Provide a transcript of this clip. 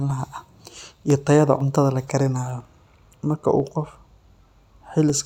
maalinlaha ah iyo tayada cuntada la kariyo. Marka uu qofku xil iska